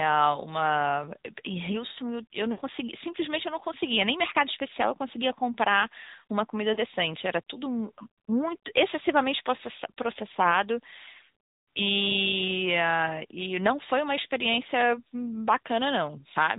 uma... Em Houston eu, eu não consegui, simplesmente eu não conseguia, nem mercado especial eu conseguia comprar uma comida decente. Era tudo mu- muito excessivamente processa- processado E, ah, e não foi uma experiência bacana, não, sabe?